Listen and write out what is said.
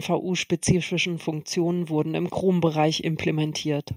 Nvu-spezifischen Funktionen wurden im Chrome-Bereich implementiert.